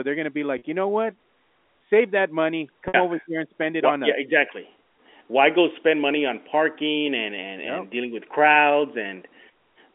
they're going to be like, you know what? Save that money. Come yeah. over here and spend it well, on us. Yeah, exactly. Why go spend money on parking and and, yep. and dealing with crowds and